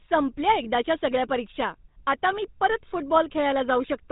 संपल्या एकदाच्या सगळ्या परीक्षा, आता मी परत फुटबॉल खेळायला जाऊ शकतो.